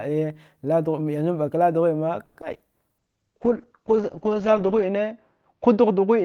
e yanzu mɗaka laɗdughue ma kai ko kozai dughuɗe ne kodugh dughuɗ